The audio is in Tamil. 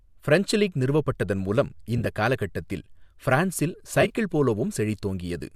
ஃபிரெஞ்ச் லீக் நிறுவப்பட்டதன் மூலம் இந்த காலக்கட்டத்தில் ஃபிரான்சில் சைக்கிள் போலோவும் செழித்தோங்கியது.